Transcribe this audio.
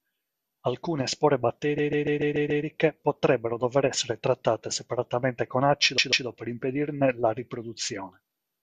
Alcune spore batteriche potrebbero dover essere trattate separatamente con acido per impedirne la riproduzione.